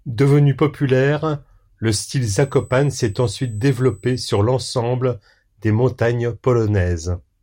Devenu populaire, le style Zakopane s'est ensuite développé sur l'ensemble des montagnes polonaises.